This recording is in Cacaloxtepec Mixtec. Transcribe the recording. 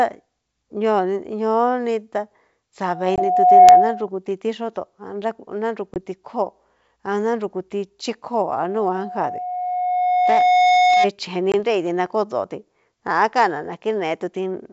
yó ñóni ta xa veinituti na nanrukuti tiyota a na nrukuti koo ha nanrukuti chikó a nunguan kati ta chee chee ni nreiti na kodoti, ta akan ná ta kinetuti